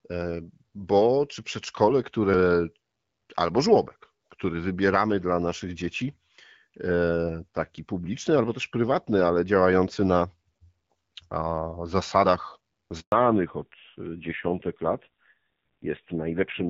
e, bo czy przedszkole, które albo żłobek, który wybieramy dla naszych dzieci, e, taki publiczny albo też prywatny, ale działający na zasadach znanych od dziesiątek lat, jest najlepszym